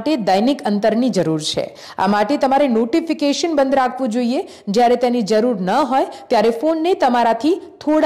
માટે દૈનિક અંતરની જરૂર છે આ માટે તમારે નોટિફિકેશન બંધ રાખવું જોઈએ જ્યારે તેની જરૂર ન હોય ત્યારે ફોનને તમારાથી થોડા